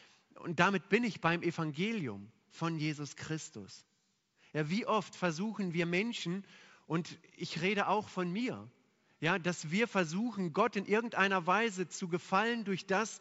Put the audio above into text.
und damit bin ich beim Evangelium von Jesus Christus. Ja, wie oft versuchen wir Menschen, und ich rede auch von mir, ja, dass wir versuchen, Gott in irgendeiner Weise zu gefallen durch das,